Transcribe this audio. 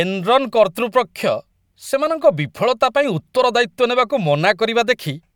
Enron' କର୍ତ୍ତୃପକ୍ଷ ସେମାନଙ୍କ ବିଫଳତା ପାଇଁ ଉତ୍ତରଦାୟିତ୍ୱ ନେବାକୁ ମନା କରିବା ଦେଖି